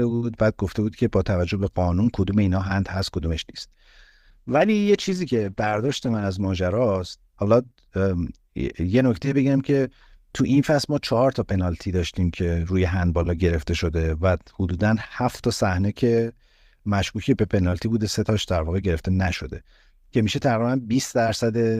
بود بعد گفته بود که با توجه به قانون کدوم اینا هند هست کدومش نیست ولی یه چیزی که برداشت من از ماجراست حالا یه نکته بگم که تو این فصل ما چهار تا پنالتی داشتیم که روی بالا گرفته شده و حدودا هفت تا صحنه که مشکوکی به پنالتی بوده سه تاش در واقع گرفته نشده که میشه تقریبا 20 درصد